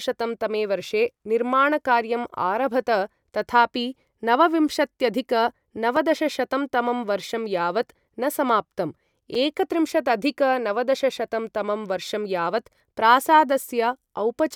तमे वर्षे निर्माणकार्यं आरभत, तथापि नवविंशत्यधिक नवदशशतं तमं वर्षं यावत् न समाप्तम्, एकत्रिंशदधिक नवदशशतं तमं वर्षं यावत् प्रासादस्य